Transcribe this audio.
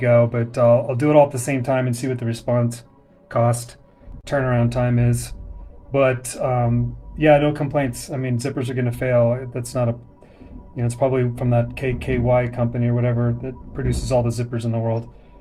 go, but I'll do it all at the same time and see what the response cost turnaround time is. But um, yeah, no complaints. I mean, zippers are going to fail. That's not a, you know, it's probably from that KKY company or whatever that produces all the zippers in the world.